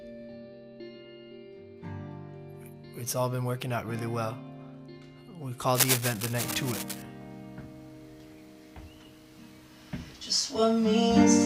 It's all been working out really well. We call the event the Night Toit. Just one means